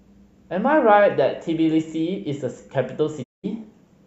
am I right that Tbilisi is a capital city